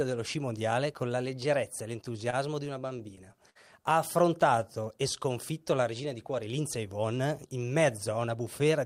dello sci mondiale con la leggerezza e l'entusiasmo di una bambina. Ha affrontato e sconfitto la regina di cuori Lindsay Vonn in mezzo a una bufera